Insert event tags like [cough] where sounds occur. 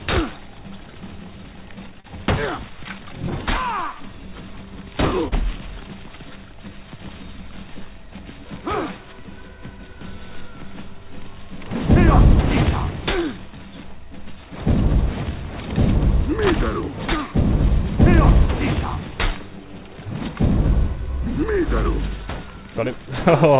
Got him. [laughs] Oh,